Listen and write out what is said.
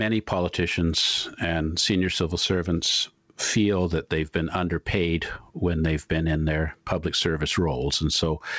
politicians and senior civil servants feel that they've been underpaid when they've been in their public service roles. And so